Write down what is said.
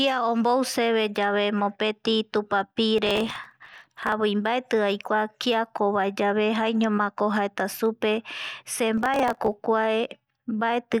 Kia ombou seve yave mopeti tupapire javoi mbaeti aikua kiakvoa yave jaema jaetako supe sembaeako kuae mbaetiko